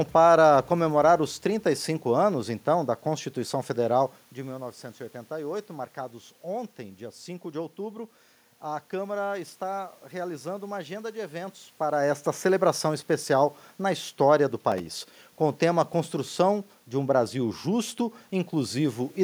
para comemorar os 35 anos, então, da Constituição Federal de 1988, marcados ontem, dia 5 de outubro, a Câmara está realizando uma agenda de eventos para esta celebração especial na história do país, com o tema Construção de um Brasil Justo, Inclusivo e